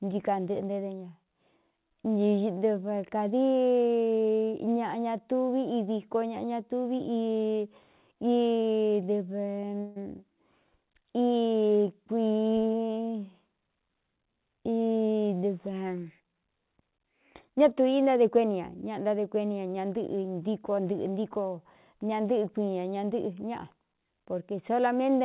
ntíka ntɨ̄ꞌɨ̄ nté dé ña dɨv kādií ñaꞌa ña tuví i diko ñaꞌa ña tuví idɨv kɨñátu intáde kuéꞌni ña ñaꞌa ntáde kueni ña ña ntɨ́ꞌɨ ntíko ntɨꞌɨ̄ ntíko ña ntɨ́ꞌɨ kuiin ñā ña ntɨ́ꞌɨ ñáꞌa porkē solaménte